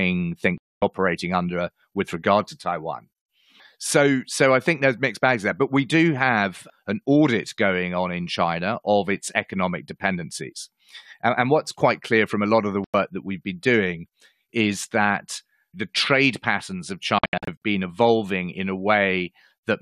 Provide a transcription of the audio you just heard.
Jinping thinks operating under with regard to Taiwan. So, so I think there's mixed bags there, but we do have an audit going on in China of its economic dependencies. And, and what's quite clear from a lot of the work that we've been doing is that the trade patterns of China have been evolving in a way that